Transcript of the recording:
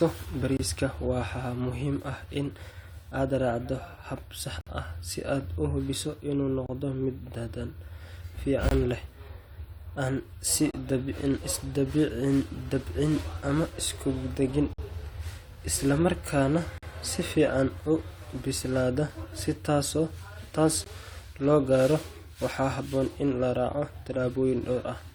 bariska waxa muhim aah in adracdoh hab saax aah si uhubisoh inu noqdoh mid dadan fican, an si dabeeci amah iskudagin islamarkana sifican aa u bisladoh taas lo karoh , waxa haboon in laracoh siyaboyin oo eeh